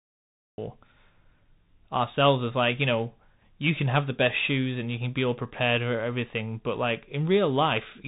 for ourselves. It's like you know you can have the best shoes and you can be all prepared for everything, but like in real life,